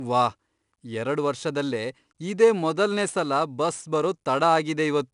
ವಾಹ್, ಎರಡ್ ವರ್ಷದಲ್ಲೇ ಇದೇ ಮೊದಲ್ನೇ ಸಲ ಬಸ್ ಬರೋದ್ ತಡ ಆಗಿದೆ ಇವತ್ತು.